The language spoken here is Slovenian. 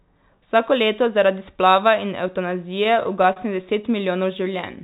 Vsako leto zaradi splava in evtanazije ugasne deset milijonov življenj.